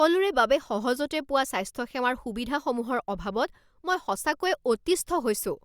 সকলোৰে বাবে সহজতে পোৱা স্বাস্থ্যসেৱাৰ সুবিধাসমূহৰ অভাৱত মই সঁচাকৈয়ে অতিষ্ঠ হৈছোঁ।